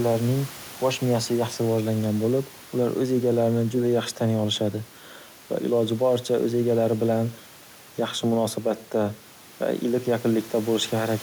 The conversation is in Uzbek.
echkilarning bosh miyasi yaxshi rivojlangan bo'lib, ular o'z egalarini juda yaxshi taniy olishadi va iloji boricha o'z egalari bilan yaxshi munosabatda va iliq yaqinlikda bo'lishga harakat